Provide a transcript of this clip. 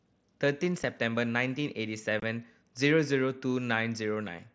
thirteen September nineteen eighty seven zero zero two nine zero nine